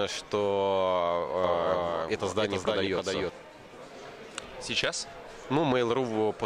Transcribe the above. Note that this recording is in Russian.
что э, это здание продается. Сейчас? Ну, Mail.ru